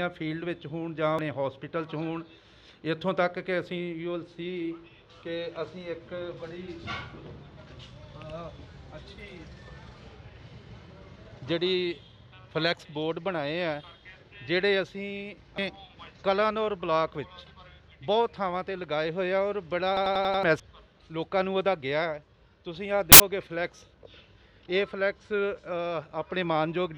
ਆ ਫੀਲਡ ਵਿੱਚ ਹੋਣ ਜਾਂ ਆਪਣੇ ਹਸਪੀਟਲ 'ਚ ਹੋਣ ਇੱਥੋਂ ਤੱਕ ਕਿ ਅਸੀਂ ਯੂ ਵਿਲ ਸੀ ਕਿ ਅਸੀਂ ਇੱਕ ਬੜੀ ਅੱਛੀ ਜਿਹੜੀ ਫਲੈਕਸ ਬੋਰਡ ਬਣਾਏ ਆ ਜਿਹੜੇ ਅਸੀਂ ਕਲਾਨੌਰ ਬਲਾਕ ਵਿੱਚ ਬਹੁਤ ਥਾਵਾਂ ਤੇ ਲਗਾਏ ਹੋਏ ਆ ਔਰ ਬੜਾ ਮੈਸੇਜ ਲੋਕਾਂ ਨੂੰ ਉਹਦਾ ਗਿਆ ਤੁਸੀਂ ਦੇਖੋਗੇ ਫਲੈਕਸ ਇਹ ਫਲੈਕਸ ਆਪਣੇ ਮਾਨਯੋਗ